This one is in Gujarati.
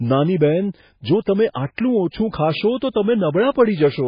નાની બહેન, જો તમે આટલું ઓછું ખાશો, તો તમે નબળાં પડી જશો.